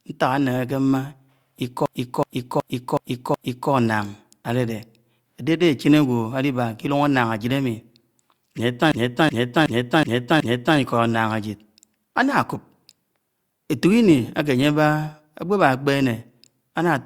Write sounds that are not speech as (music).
nták ánehéké mma iḱo-annang ádedé ídede échon agwo̱ aliba ké llūng annang. ajid, ami la etan iko annang ajid. aláko̱p. (hesitation) étúk iní aḱe ánye ab́ah́a. aḱpeb́a ákpéne ána